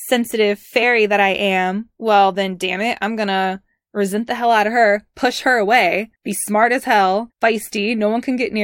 sensitive fairy that I am. Well, then damn it, I'm gonna resent the hell out of her, push her away, be smart as hell, feisty, no one can get near